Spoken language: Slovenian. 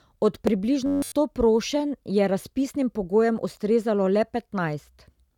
Od približno sto prošenj je razpisnim pogojem ustrezalo le petnajst.